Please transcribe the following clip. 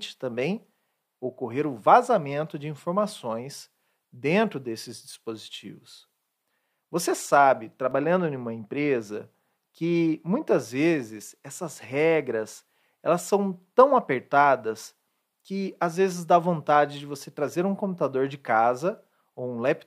também ocorrer o vazamento de informações dentro desses dispositivos. Você sabe, trabalhando em uma empresa, que muitas vezes essas regras elas são tão apertadas que às vezes dá vontade de você trazer um computador de casa ou um